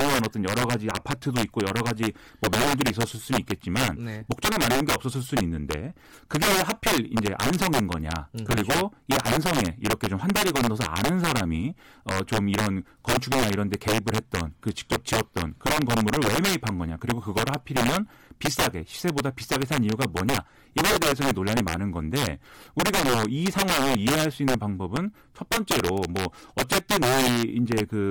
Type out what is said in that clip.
중요한 어떤 여러 가지 아파트도 있고 여러 가지 뭐 매물들이 있었을 수는 있겠지만 네. 목적에 맞는 게 없었을 수는 있는데 그게 왜 하필 이제 안성인 거냐 음, 그리고 그렇죠. 이 안성에 이렇게 좀 한 다리 건너서 아는 사람이 어 좀 이런 건축이나 이런데 개입을 했던 그 직접 지었던 그런 건물을 왜 매입한 거냐 그리고 그거를 하필이면 비싸게 시세 월세보다 비싸게 산 이유가 뭐냐 이거에 대해서는 논란이 많은 건데 우리가 뭐 이 상황을 이해할 수 있는 방법은 첫 번째로 뭐 어쨌든 이 이제 그